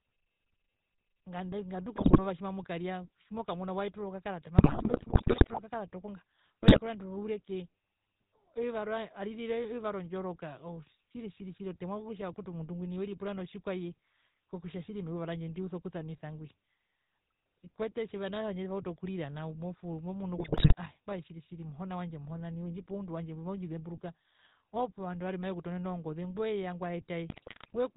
Ngandu ngandu kokurova tjimamukaria otjimomunu waeterwa okakarata mama mbekuyetere okakarata okonga mbekurandere oureke euva randje arire euva rondjoroka o tjiri tjiri otemwa kokutja omundu ngwi nai weripura notjikwae kokutja tjiri meuva randje ndi uso kusanisa ngwi kwete tjiva nao handje twautuokurira nao momunu kokutja tjiri tjiri muhona wendjipa oundu wandje mbwi maundjizemburuka oo povandu varwe mbumavekutonene ongoze ngweya ngwaetaye